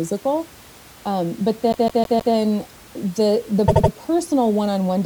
musical. Um, but then the the personal one-on-one